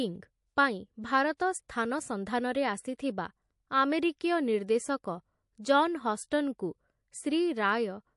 king' ପାଇଁ ଭାରତ ସ୍ଥାନ ସନ୍ଧାନରେ ଆସିଥିବା ଆମେରିକୀୟ ନିର୍ଦ୍ଦେଶକ ଜନ୍ ହଷ୍ଟନ୍‌ଙ୍କୁ ଶ୍ରୀ ରାୟ